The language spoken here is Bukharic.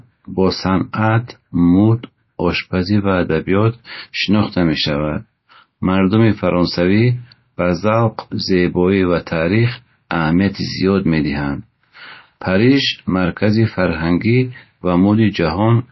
бо санъат, мӯд, ошпазӣ ва адабиёт шинохта мешавад. Мардуми фаронсавӣ ба завқ, зебоӣ ва таърих аҳамияти зиёд медиҳанд. Париж маркази фарҳангӣ ва мӯди ҷаҳон